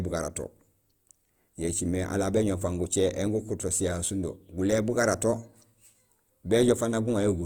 gara to yo écimé alaal béñoow fang gucé éni gukuur to siyaha sindo gulé bugara to béjoow fang nak guŋa yo